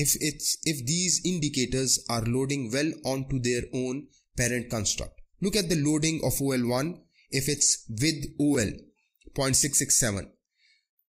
if it's, if these indicators are loading well onto their own parent construct? Look at the loading of OL1 if it's with OL 0.667.